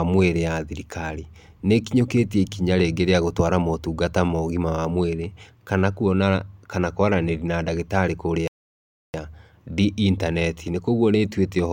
mwĩrĩ ya thirikari nĩ ĩkinyũkĩtie ikinya rĩngĩ rĩa gũtwara maũtungata ma ũgima wa mwĩrĩ, kana kũona kana kũaranĩri na ndagĩtarĩ kũrĩa intaneti-inĩ. Kwoguo nĩ ĩtuĩte